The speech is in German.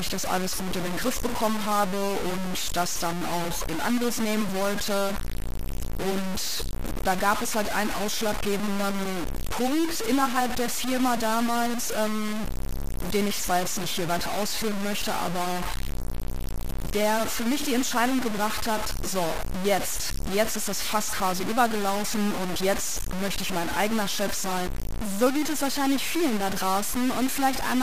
ich das alles gut in den Griff bekommen habe und das dann auch in Angriff nehmen wollte. Und da gab es halt einen ausschlaggebenden Punkt innerhalb der Firma damals, ähm, den ich zwar jetzt nicht hier weiter ausführen möchte, aber der für mich die Entscheidung gebracht hat, so, jetzt, jetzt ist das Fass quasi übergelaufen und jetzt möchte ich mein eigener Chef sein. So geht es wahrscheinlich vielen da draußen. Und vielleicht einmal